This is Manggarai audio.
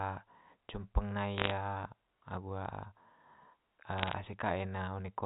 cumpeng nai agu ase kae'n one